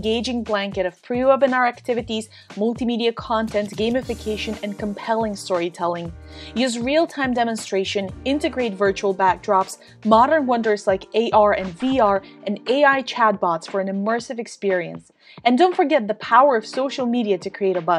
engaging blanket of pre webinar activities, multimedia content, gamification, and compelling storytelling. Use real time demonstration, integrate virtual backdrops, modern wonders like AR and VR, and AI chatbots for an immersive experience. And don't forget the power of social media to create a